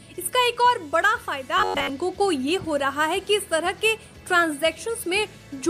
इसका एक और बड़ा फायदा बैंकों को ये हो रहा है कि इस तरह के ट्रांजैक्शंस में